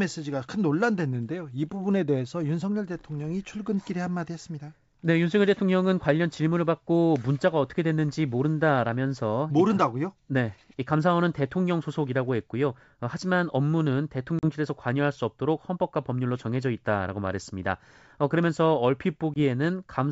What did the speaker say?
메시지가 큰 논란됐는데요. 이 부분에 대해서 윤석열 대통령이 출근길에 한마디 했습니다. 네, 윤석열 대통령은 관련 질문을 받고 문자가 어떻게 됐는지 모른다라면서 모른다고요? 네, 이 감사원은 대통령 소속이라고 했고요. 어, 하지만 업무는 대통령실에서 관여할 수 없도록 헌법과 법률로 정해져 있다라고 말했습니다. 어, 그러면서 얼핏 보기에는